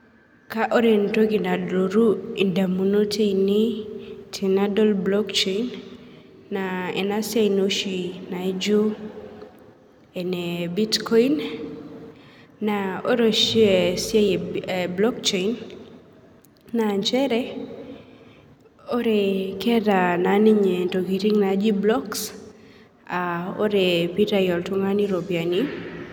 ore entoki nalotu ndamunot ainei tanadol na enasiai nooshi naijo ene bitcoin na ore oshi enasiai e block chain na nchere ore keeta ninye ninye ntokitin naijo blocks na ore ninye pitau oltungani ropiyani